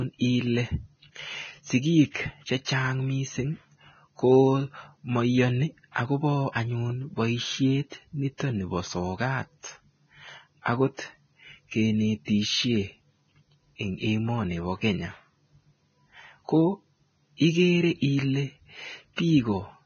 ile sikiik che chang mising ko maiyoni akobo anyun boishet nito nebo sokat akot kenetishe eng emoni bo Kenya ko igere ile biko